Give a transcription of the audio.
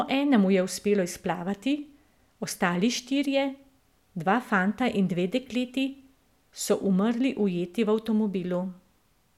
enemu je uspelo izplavati, ostali štirje, dva fanta in dve dekleti, so umrli ujeti v avtomobilu.